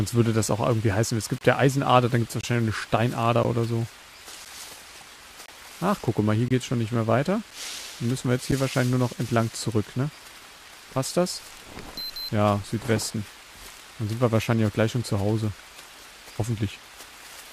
Sonst würde das auch irgendwie heißen. Es gibt ja Eisenader, dann gibt es wahrscheinlich eine Steinader oder so. Ach, guck mal, hier geht es schon nicht mehr weiter. Dann müssen wir jetzt hier wahrscheinlich nur noch entlang zurück, ne? Passt das? Ja, Südwesten. Dann sind wir wahrscheinlich auch gleich schon zu Hause. Hoffentlich.